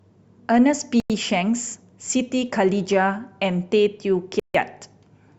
Ernest P Shanks Siti Khalijah and Tay Teow Kiat